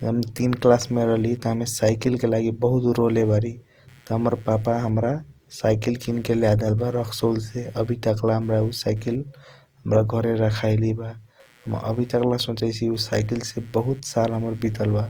हम थीन क्लास मे रहली त हम साइकिल के लागि बहुत रोल बारी त हाम्रा पापा हाम्रा साइकिल किन के लेआड़ेल रसकउल से । आवी टाकला उ साइकिल हाम्रा घरे रखायले बा हम आवी टाकला सोचैसि उ साइकिल से बहुत साल बीटल बा